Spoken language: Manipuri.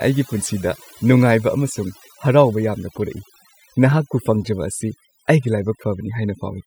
ꯑꯩꯒꯤ ꯄꯨꯟꯁꯤꯗ ꯅꯨꯡꯉꯥꯏꯕ ꯑꯃꯁꯨꯡ ꯍꯔꯥꯎꯕ ꯌꯥꯝꯅ ꯄꯨꯔꯛꯏ꯫ ꯅꯍꯥꯛꯄꯨ ꯐꯪꯖꯕ ꯑꯁꯤ ꯑꯩꯒꯤ ꯂꯥꯏꯕꯛ ꯐꯕꯅꯤ ꯍꯥꯏꯅ ꯐꯥꯎꯏ꯫